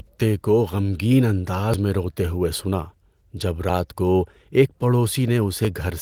کتے کو غمگین انداز میں روتے ہوئے سنا جب رات کو ایک پڑوسی نے اسے گھر